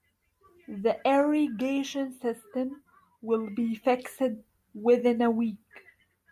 The irrigation system will be fixed within a week.